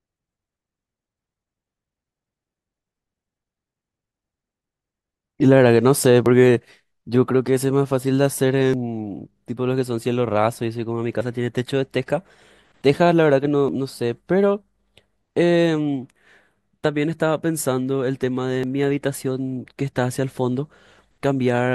Y la verdad que no sé, porque yo creo que ese es más fácil de hacer en tipo los que son cielo raso y así como mi casa tiene techo de teja. Teja, la verdad que no, no sé, pero em, también estaba pensando el tema de mi habitación que está hacia el fondo. cambiar,